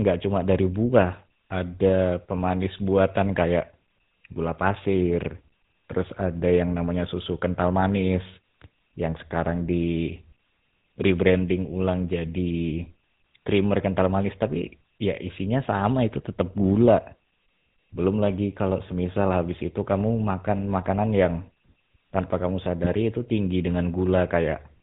nggak cuma dari buah, ada pemanis buatan kayak gula pasir, terus ada yang namanya susu kental manis yang sekarang di rebranding ulang jadi creamer kental manis tapi ya isinya sama itu tetap gula. Belum lagi kalau semisal habis itu kamu makan makanan yang tanpa kamu sadari itu tinggi dengan gula kayak